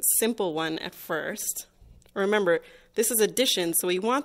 simple one at first. Remember, this is addition, so we want